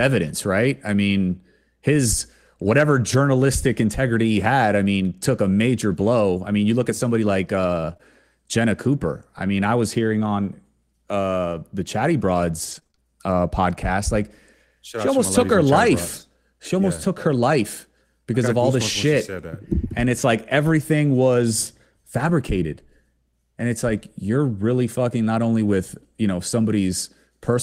evidence, right? I mean, his whatever journalistic integrity he had, I mean, took a major blow. I mean, you look at somebody like uh, Jenna Cooper. I mean, I was hearing on uh, the Chatty Broads uh, podcast, like Shout she almost took her life. She almost yeah. took her life because of all this shit. And it's like everything was fabricated. And it's like you're really fucking not only with, you know, somebody's personal